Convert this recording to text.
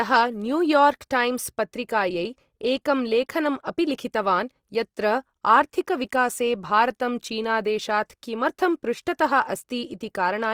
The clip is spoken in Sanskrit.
न्यूयार्क् टैम्स् पत्रिकायै एकं लेखनम् अपि लिखितवान्, यत्र आर्थिकविकासे भारतं चीनादेशात् किमर्थं पृष्ठतः अस्ति इति कारणानि